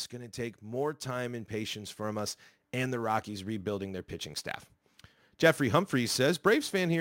going to take more time and patience from us and the Rockies rebuilding their pitching staff." Jeffrey Humphreys says, Braves fan here.